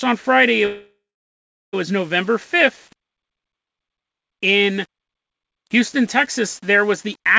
on Friday, it was November 5th, in Houston, Texas, there was the